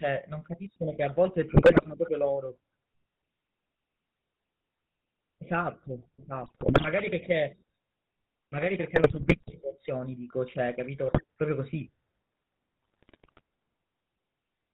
Cioè, non capiscono che a volte il problema sono proprio loro. Esatto, esatto. Ma magari perché, magari perché hanno subito situazioni, dico, cioè, capito? Proprio così.